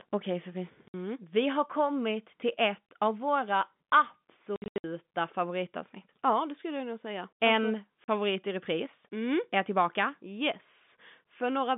Okej okay, Sofie. Mm. Vi har kommit till ett av våra absoluta favoritavsnitt. Ja, det skulle jag nog säga. En alltså... favorit i repris mm. är tillbaka. Yes. För några